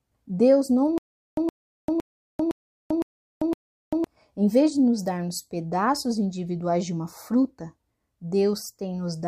Deus não nos Em vez de nos darmos pedaços individuais de uma fruta, Deus tem nos